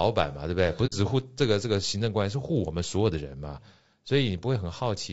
老板嘛，对不对？不只护这个这个行政官员，是护我们所有的人嘛。所以你不会很好奇